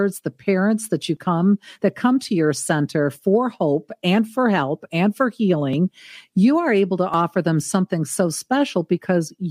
the parents that you come that come to your center for hope and for help and for healing, you are able to offer them something so special because